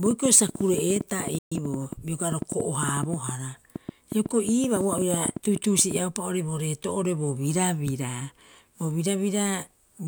boikiro sa kure'eeta iiboo bioga roko'o- haabohara. Hioko'i iibaa ua o tuutuusi'eaupa oo'ore bo reeto'oo oo'ore bo birabira. Bo birabira